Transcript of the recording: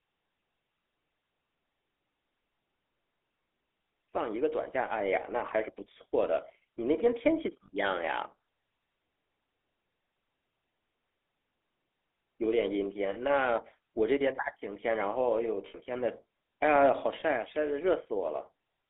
放一个短假，哎呀，那还是不错的。你那边天气怎么样呀？有点阴天。那我这边大晴天，然后又整天的，哎呀，好晒啊，晒的热死我了。